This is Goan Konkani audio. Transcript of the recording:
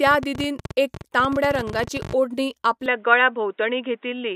त्या दिदीन एक तांबड्या रंगाची ओढणी आपल्या गळ्या भोंवतणी घेतिल्ली.